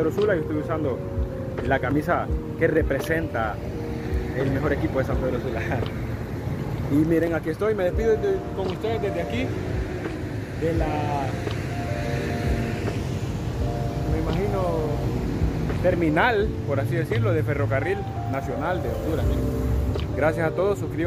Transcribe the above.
Pedro Sula y estoy usando la camisa que representa el mejor equipo de San Pedro Sula. Y miren, aquí estoy. Me despido con ustedes desde aquí, de la imagino, terminal, por así decirlo, de ferrocarril nacional de Honduras. Gracias a todos, suscríbanse